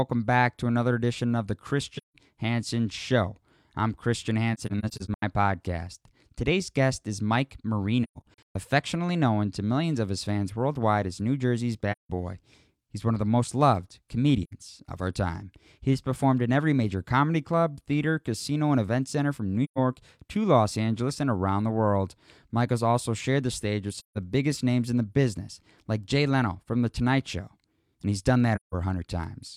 Welcome back to another edition of the Christian Hansen Show. I'm Christian Hansen, and this is my podcast. Today's guest is Mike Marino, affectionately known to millions of his fans worldwide as New Jersey's Bad Boy. He's one of the most loved comedians of our time. He's performed in every major comedy club, theater, casino, and event center from New York to Los Angeles and around the world. has also shared the stage with the biggest names in the business, like Jay Leno from The Tonight Show, and he's done that 100 times.